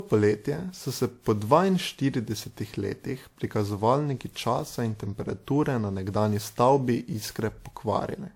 poletje, so se po dvainštiridesetih letih prikazovalniki časa in temperature na nekdanji stavbi Iskre pokvarili.